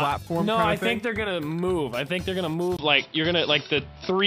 platform? Uh, no, I think they're gonna move. I think they're gonna move like you're gonna like the three